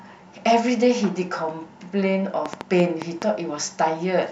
everyday he did complain of pain he thought it was tired